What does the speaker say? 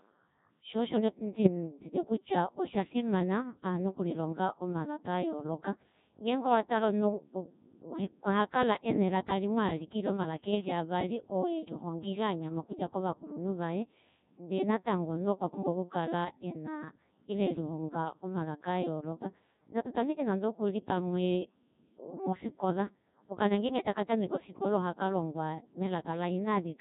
shoo osho nee nduudite kutya oshafimana ovanhu okulilonga omalaka ayooloka ngeenge owatale omunhu ohakala ena elaka limwe alike ile omalaka eli aavali oo elihonga ile anyama okudja kovakulunhu vaye ndee natango ndee natango omunhu okwa pumbwa okukala ena ele elihonga omalaka ayooloka natu tameke nande okuli pamwe omofikola okaana ngenge otakatameke ofikola ohakalongwa melaka laina eli